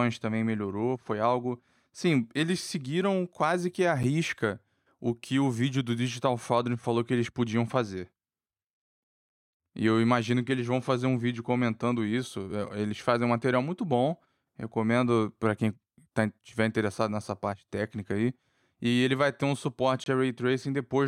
também melhorou. Foi algo. Sim, eles seguiram quase que à risca o que o vídeo do Digital Foundry falou que eles podiam fazer. E eu imagino que eles vão fazer um vídeo comentando isso. É, eles fazem um material muito bom. Recomendo para quem tá, tiver interessado nessa parte técnica aí. E ele vai ter um suporte a ray tracing depois